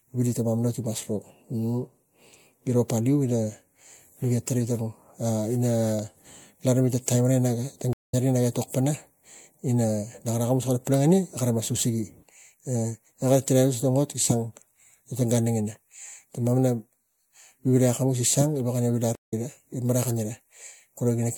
vili mamana ot giro. E giro paliu miga tarai garo ina larimi ta taimn gara ina nak tang ara nak etok ina na kara akamus kara toni usigi. E kara sang e gan tara mamana vivilai akamus gi riga veko vivilai sura rik marakani ra gura gara